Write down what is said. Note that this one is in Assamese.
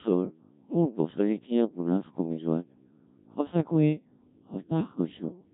বছৰ মোৰ বছৰেকীয়া বোনাছ কমি যোৱাত সঁচাকৈয়ে হতাশ হৈছোঁ।